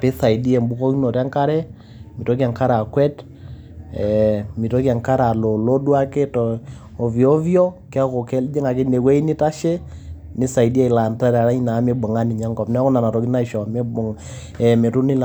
pee eisaidia e`bukokinoto e nkare meitoki enkare akwet ee meitoki enkare aloolo duake te ovyo ovyo keaku kejing ake ine wueji neitashe. Nisaidia ilo antererai meibung`a naa enkop niaku nena tokitin naisho metuuni